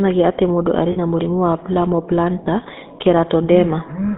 monanagia atĩ mũndũ arĩ na mũrimũ wa Palmoplantar keratoderma?